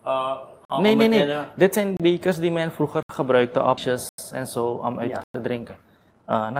nee, nee, nee. Dit zijn bekers die men vroeger gebruikte op feestjes en zo om uit te drinken. Uh, natuurlijk,